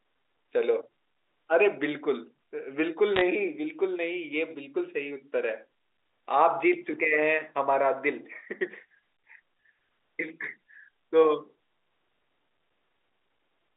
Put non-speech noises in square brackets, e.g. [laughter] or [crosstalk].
चलो अरे बिल्कुल बिल्कुल नहीं बिल्कुल नहीं ये बिल्कुल सही उत्तर है आप जीत चुके हैं हमारा दिल [laughs] इस तो